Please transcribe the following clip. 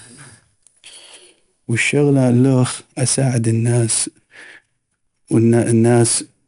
والشغلة اللخ اساعد الناس والناس